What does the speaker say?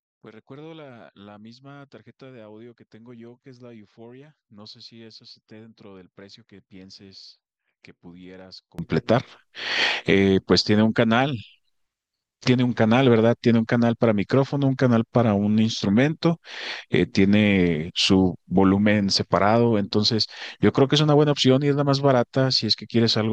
pues recuerdo la, la misma tarjeta de audio que tengo yo, que es la Euphoria. No sé si eso esté dentro del precio que pienses que pudieras completar. Eh, pues tiene un canal tiene un canal, ¿verdad? Tiene un canal para micrófono, un canal para un instrumento, eh, tiene su volumen separado, entonces yo creo que es una buena opción y es la más barata si es que quieres algo